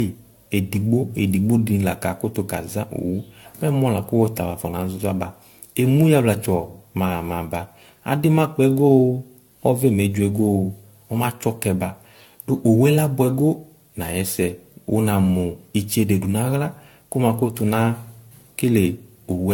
edigbo edigbo diui lakʋtʋ kaza owʋ mɛ ɛmɔ lakʋ wʋta wafɔ nazaba emuya ɛvlatsɔ maxa maba adi mabakpɔɛ goo nayɛsɛ wʋnamʋ itsede dʋ naɣla kʋmakʋtʋ nakele owʋ